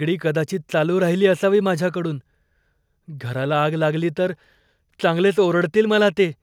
कदाचित चालू राहिली असावी माझ्याकडून. घराला आग लागली तर चांगलेच ओरडतील मला ते.